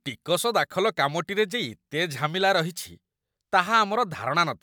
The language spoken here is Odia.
ଟିକସ ଦାଖଲ କାମଟିରେ ଯେ ଏତେ ଝାମେଲା ରହିଛି, ତାହା ଆମର ଧାରଣା ନଥିଲା!